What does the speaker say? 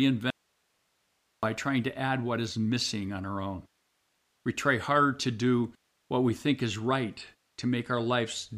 reinvent by trying to add what is missing on our own. We try hard to do what we think is right to make our lives